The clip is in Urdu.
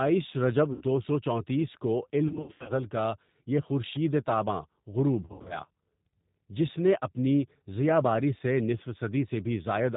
بایس رجب دو سو چونتیس کو علم و فضل کا یہ خورشیدِ تاباں غروب ہوگیا ،جس نے اپنی ضیاباری سے نصف صدی سے بھی زائد